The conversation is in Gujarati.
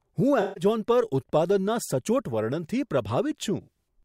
હું એમેઝોન પર ઉત્પાદનના સચોટ વર્ણનથી પ્રભાવિત છું.